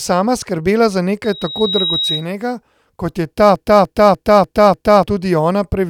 sama skrbela za nekaj tako dragocenega, kot je ta tudi ona